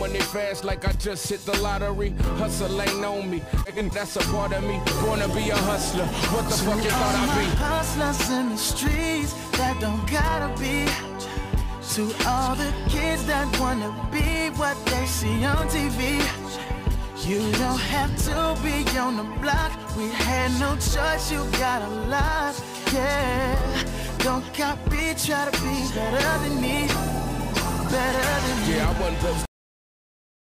money fast like I just hit the lottery. Hustle ain't on me, and that's a part of me. going to be a hustler hustler. What the fuck you thought I'd be? Hustlers in the streets that don't gotta be. To all the kids that wanna be what they see on TV. You don't have to be on the block. We had no choice, you got a lot, yeah. Don't copy, try to be better than me. Yeah, I wasn't supposed